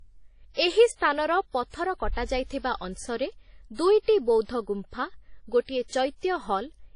ଏହି ସ୍ଥାନର ପଥର କଟାଯାଇଥିବା ଅଂଶରେ ଦୁଇଟି ବୌଦ୍ଧ ଗୁମ୍ଫା, ଗୋଟିଏ ଚୈତ୍ୟ ହଲ୍